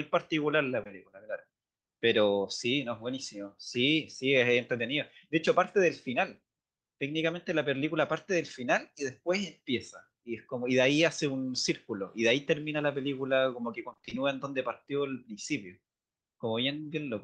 particular la película, claro. Pero sí, no es buenísimo. Sí, sí, es entretenido. De hecho, parte del final. técnicamente la película parte del final y después empieza. Y es como, y de ahí hace un círculo. Y de ahí termina la película como que continúa en donde partió el principio. Como bien, bien loco.